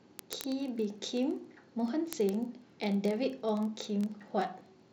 Kee Bee Khim Mohan Singh and David Ong Kim Huat